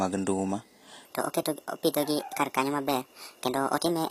mag nduma to opidhogi karkanyo maber kendo otime